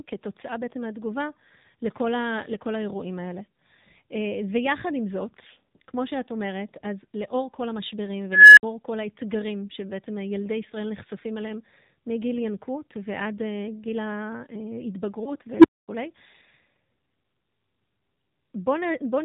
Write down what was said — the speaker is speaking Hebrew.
כתוצאה בעצם מהתגובה לכל, ה, לכל האירועים האלה. אה, ויחד עם זאת, כמו שאת אומרת, אז לאור כל המשברים ולאור כל האתגרים שבעצם ילדי ישראל נחשפים אליהם מגיל ינקות ועד גיל ההתבגרות וכולי, בואו נ, בוא,